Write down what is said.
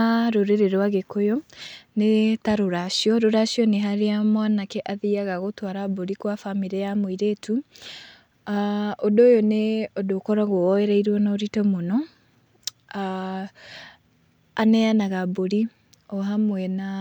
rũrĩrĩ rwa Gĩkũyũ nĩ rĩu ta rũracio, rũracio nĩ harĩa mwana ke athiyaga gũtwara gwa bamĩrĩ ya mũirĩtu, ũndũ ũyũ nĩ ũndũ ũkoragwo woyereirwo na ũritũ mũno, aah, aneyanaga mbũri, o ũmwe na